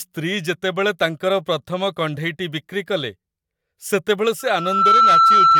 ସ୍ତ୍ରୀ ଯେତେବେଳେ ତାଙ୍କର ପ୍ରଥମ କଣ୍ଢେଇଟି ବିକ୍ରି କଲେ, ସେତେବେଳେ ସେ ଆନନ୍ଦରେ ନାଚି ଉଠିଲେ।